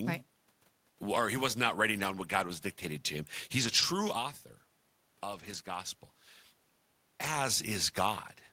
right or he was not writing down what God was dictated to him. He's a true author of his gospel, as is God.